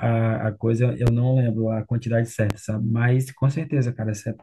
a, a coisa, eu não lembro a quantidade certa, sabe? Mas com certeza, cara, essa época